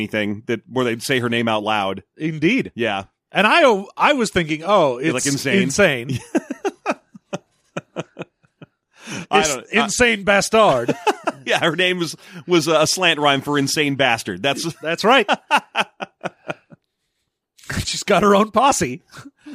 anything that where they'd say her name out loud. Indeed. Yeah. And I I was thinking, oh, it's like insane. Insane. I don't, I, insane bastard. yeah, her name was was a slant rhyme for insane bastard. That's that's right. She's got her own posse.